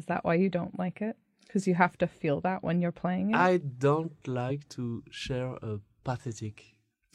that why you don't like it? Because you have to feel that when you're playing it? I don't like to share a pathetic mm-hmm.